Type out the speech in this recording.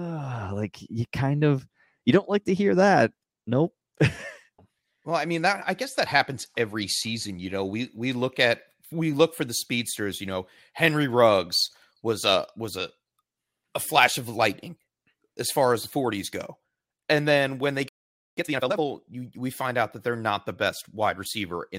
ugh, like you kind of, you don't like to hear that. Nope. well, I mean, that, I guess that happens every season. You know, we, we look at we look for the speedsters, you know, Henry Ruggs was a was a a flash of lightning as far as the 40s go. And then when they get to the NFL level, you, we find out that they're not the best wide receiver in